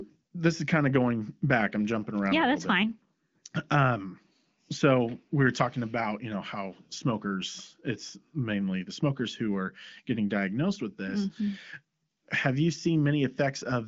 This is kind of going back. I'm jumping around. Yeah, that's bit. fine. Um, so we were talking about you know how smokers it's mainly the smokers who are getting diagnosed with this mm-hmm have you seen many effects of